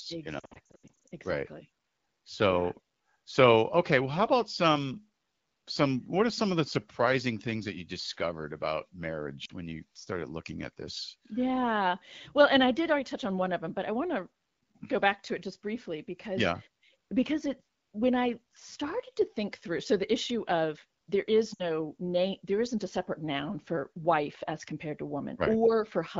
Exactly. You know? Exactly. Exactly. Right. So, yeah. so okay. Well, how about some some? What are some of the surprising things that you discovered about marriage when you started looking at this? Yeah. Well, and I did already touch on one of them, but I want to go back to it just briefly because yeah. because it when I started to think through, so the issue of there is no name there isn't a separate noun for wife as compared to woman right. or for